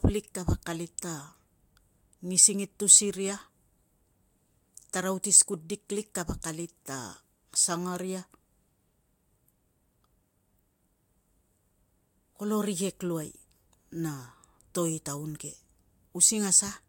lik kapa akalit ta nigsing i tus iria, tarausis kudik lik kapa akalit ta sangaria. Kolo rikek luuai na to i taun ke using a sa?